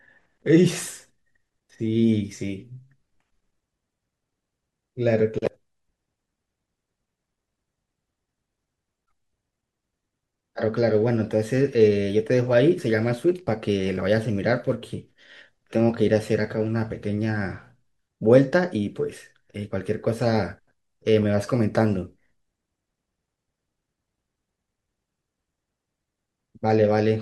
Is. Sí, sí. Claro, claro, claro. claro. Bueno, entonces eh, yo te dejo ahí. Se llama Sweet para que lo vayas a mirar porque tengo que ir a hacer acá una pequeña vuelta y pues eh, cualquier cosa eh, me vas comentando. Vale, vale.